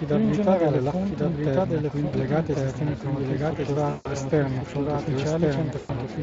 Più in generale l'affidabilità delle fonti interne (quindi legate a sistemi informativi strutturati) esterne (fonti ufficiali) è centrale.